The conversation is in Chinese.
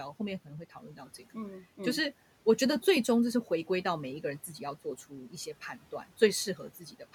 到，后面可能会讨论到这个，就是我觉得最终就是回归到每一个人自己要做出一些判断，最适合自己的